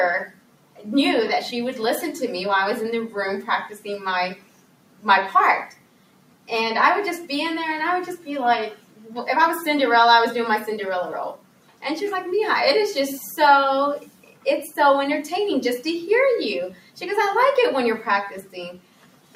knew that she would listen to me while I was in the room practicing my, my part. And I would just be in there and I would just be like, if I was Cinderella, I was doing my Cinderella role. And she's like, Mia, it is just so, it's so entertaining just to hear you. She goes, I like it when you're practicing.